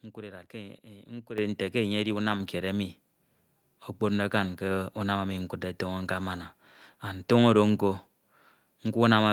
nkud datke nkud ente ke enye edi unam kied emi okponde akan ke unam emj nkudde toño nkamana andunam oro nko nkwe unam